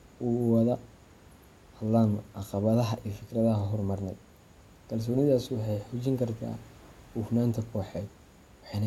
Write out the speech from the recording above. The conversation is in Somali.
uga wada hadlaan caqabadaha iyo fikradaha horumarineed. Kalsoonidaas waxay xoojin kartaa hufnaanta kooxeed, waxayna